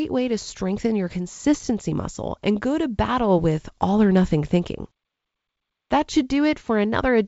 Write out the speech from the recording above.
way to strengthen your consistency muscle and go to battle with all or nothing thinking. That should do it for another